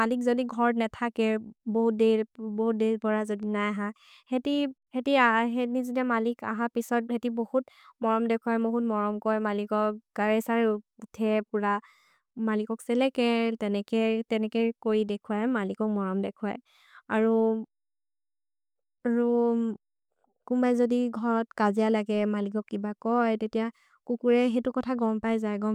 जोदि घोर्ने थके, बोह्दे बोर जोदि नहे ह। हेति ह, हेति जोदि जोदि मलिक् अह पिसोत्। हेति बहुत् मोरम् देखुअए, बहुत् मोरम् कोहे मलिकोर्। गरे सरे उथे पुर मलिकोर् सेलेके। तेनेके, तेनेके कोइ देखुअए, मलिकोर् मोरम् देखुअए। अरो। अरो। कुम जोदि घोरत् कजिअ लगे मलिकोर् किब कोहे। कुकुरे हितु कोथ गोम्पए ज।